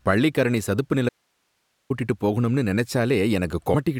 பள்ளிக்கரணை சதுப்பு நிலத்தத் ஓட்டிட்டு போகணும்னு நெனச்சாலே எனக்கு கொமட்டிகிட்டு